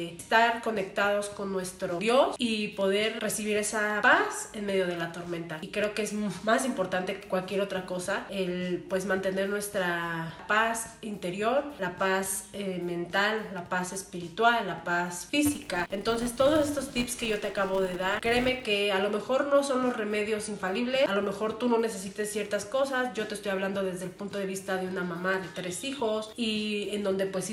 estar conectados con nuestro Dios y poder recibir esa paz en medio de la tormenta. Y creo que es más importante que cualquier otra cosa el pues mantener nuestra paz interior, la paz eh, mental, la paz espiritual, la paz física. Entonces todos estos tips que yo te acabo de dar, créeme que a lo mejor no son los remedios infalibles, a lo mejor tú no necesites ciertas cosas, yo te estoy hablando desde el punto de vista de una mamá de tres hijos y en donde pues sí